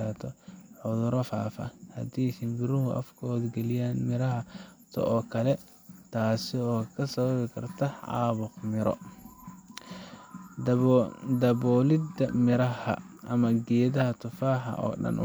yaraato; Cudurro faafaan, haddii shimbiruhu afkooda geliyaan miraha oo kale, taas oo sababi karta caabuq miro Daboolidda miraha ama geedaha tufaaxa oo dhan